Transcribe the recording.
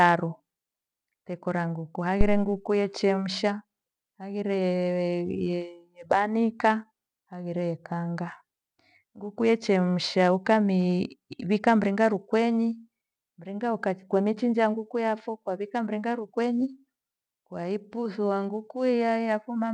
etharu hekora nguku. Haghire nguka yehemsha, haghire yebanika, haghire yekaanga. Nguku ya yachemsha ikami- ivika mringo rukwenyi. mringa uka kwemichinja nguku yapho kawika mringa rukwenyi waiputhua nguku iya iya